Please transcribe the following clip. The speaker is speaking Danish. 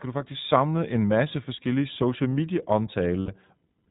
kan du faktisk samle en masse forskellige social media omtale